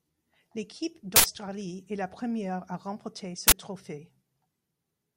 L'équipe d'Australie est la première à remporter ce Trophée.